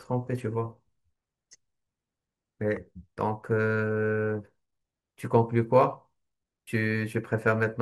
trompé, tu vois. Mais donc, euh, Tu conclus quoi? Tu, tu préfères maintenant,